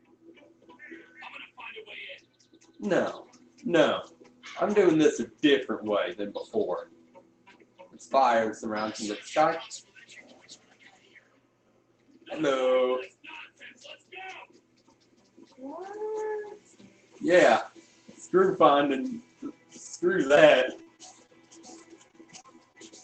No. No. I'm doing this a different way than before fire surrounds him with shot. Hello. What? Yeah. Screw fun and screw that.